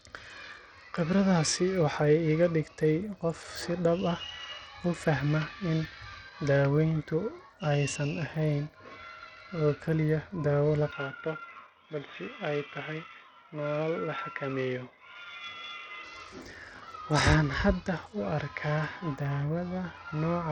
Khibradaasi waxay iga dhigtay qof si dhab ah u fahma in daaweyntu aysan ahayn oo kaliya dawo la qaato, balse ay tahay nolol la xakameeyo. Waxaan hadda u arkaa daawada noocan